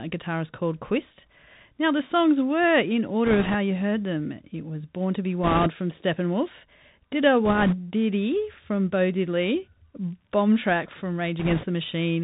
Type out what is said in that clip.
a guitarist called Quist. Now, the songs were in order of how you heard them. It was Born to Be Wild from Steppenwolf, Didda Wa Diddy from Bo Diddley, Bomb Track from Rage Against the Machine,